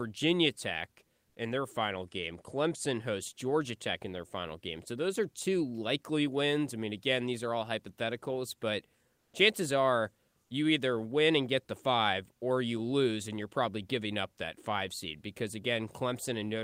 Virginia Tech in their final game. Clemson hosts Georgia Tech in their final game. So those are two likely wins. I mean, again, these are all hypotheticals, but chances are you either win and get the five or you lose and you're probably giving up that five seed because again clemson and notre